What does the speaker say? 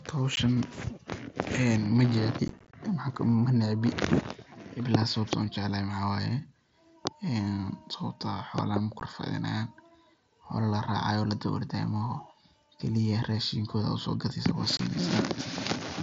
howshan eeh manecbi sawabtan ujeclahay waxa waye ee sawabto aah xolaha makurafadinayan, xolo laracayo ladawa ordayo maahan galey iyo rashinkoda usogadeysa wa sineysa